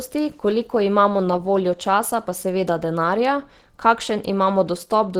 koliko imamo na voljo časa pa seveda denarja, kakšen imamo dostop